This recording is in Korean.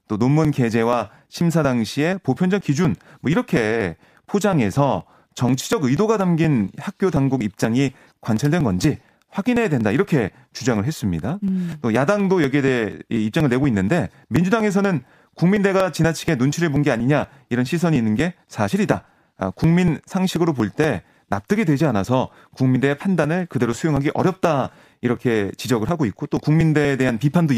또 논문 게재와 심사 당시의 보편적 기준 뭐 이렇게 포장해서 정치적 의도가 담긴 학교 당국 입장이 관찰된 건지 확인해야 된다 이렇게 주장을 했습니다. 음. 또 야당도 여기에 대해 입장을 내고 있는데 민주당에서는 국민대가 지나치게 눈치를 본 게 아니냐 이런 시선이 있는 게 사실이다. 아, 국민 상식으로 볼 때 납득이 되지 않아서 국민대의 판단을 그대로 수용하기 어렵다 이렇게 지적을 하고 있고 또 국민대에 대한 비판도